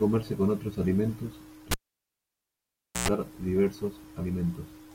comerse con otros alimentos, untar diversos alimentos.